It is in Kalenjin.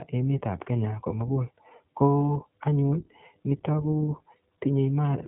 emet ab kenya komuguul, koo niton koo tinye maliik